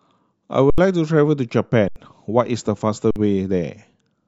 I would like to travel to Japan what is the fast way there